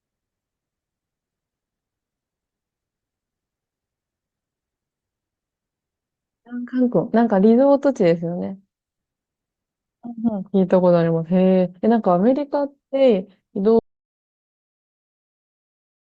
韓国、なんかリゾート地ですよね。うんうん聞いたことあります。へえ。え、なんかアメリカって移動